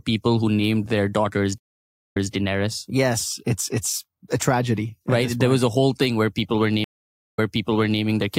people who named their daughters Daenerys. Yes, it's it's a tragedy. Right? There was a whole thing where people were naming their